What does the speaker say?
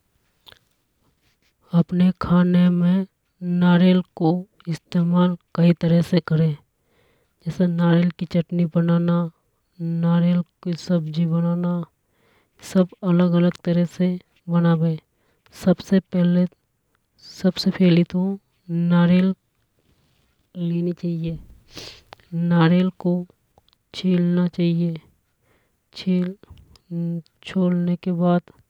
अपने खाने में नारियल को इस्तमाल कई तरह से करे जैसे नारियल की चटनी बनाना नारियल की सब्जी बनाना सब अलग-अलग तरह से बनावे सब से सबसे पहले तो नारियल लेने चाहिए। नारियल को छोलना चाहिए।